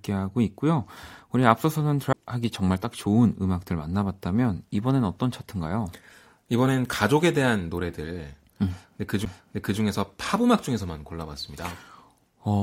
함께하고 있고요. 우리 앞서서는 하기 정말 딱 좋은 음악들 만나봤다면 이번엔 어떤 차트인가요? 이번엔 가족에 대한 노래들. 근데 음. 네, 그 중에서 팝 음악 중에서만 골라봤습니다.